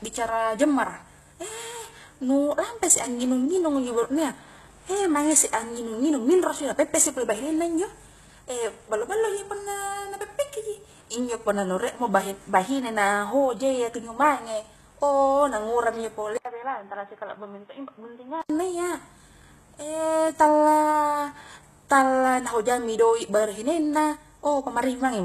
akbicara jammara, nu lakpa isse angnginung-nginung injo buruknea, maeng isse anginung-nginung minro si na peppe si pole bahinenna injo, ballo injo punna na peppeki ji, injo punna na riek mo bahi-bahine na hoja iya kunjo mange, ouh na ngura mi injo polea bela, tala sikalakbuang mento injo pakbuntingang na iya tala-tala na hojanng mi doik bahinenna ou pammari mi mange